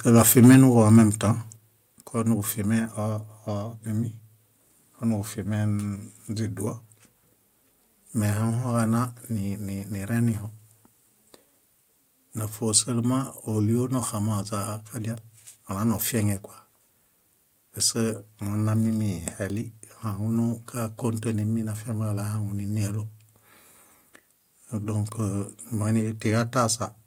káfimenuġom ãmemtã. Konuġufimẽźiduo me ahaŋuhoġana nireniho. Náfoo selmã ólio noxamoźakadial, olanofieŋe pask mónamimimi heli oɭum kákõtene minafiamiġaɭo ahaŋu nínelo. Dõk moinitiġatasa